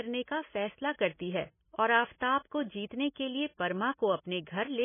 करने का फ़ैसला करती है और आफ़ताब को जीतने के लिए परमा को अपने घर ले